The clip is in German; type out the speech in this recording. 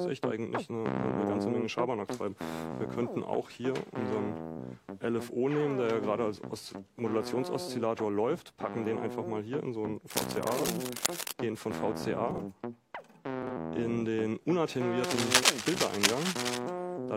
ist echt eigentlich eine, eine ganze Menge Schabernack treiben. Wir könnten auch hier unseren LFO nehmen, der ja gerade als Os Modulationsoszillator läuft, packen den einfach mal hier in so ein VCA rein, gehen von VCA in den unattenuierten Filtereingang. Da